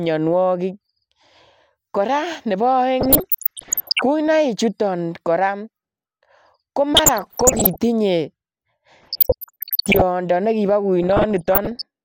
mionuokik, koraa nebo oeng ii kuinoichuton koraa komara kokitinye tiondo nekibo kuinoniton